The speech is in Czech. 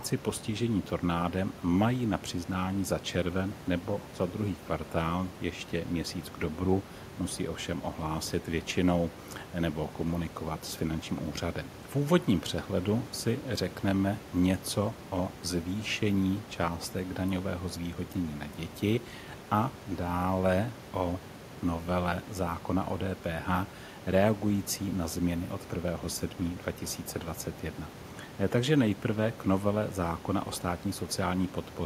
postižení tornádem mají na přiznání za červen nebo za druhý kvartál ještě měsíc k dobru, musí ovšem ohlásit většinou nebo komunikovat s finančním úřadem. V úvodním přehledu si řekneme něco o zvýšení částek daňového zvýhodnění na děti a dále o novele zákona o DPH reagující na změny od 1.7.2021. Eh, takže nejprve k novele zákona o státní sociální podpoře,